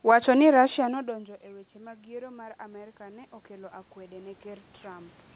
Wacho ni Russia nodonjo e weche mag yiero mar Amerka ne okelo akwede ne Ker Trump.